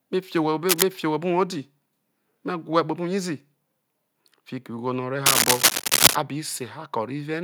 me fi owhe̱ oba me fi owhe ho̱ obo uwoo odi me wha owhe kpobo uwo oyinzi fiki ughono o re rai obo a bi seha ke̱ onud rai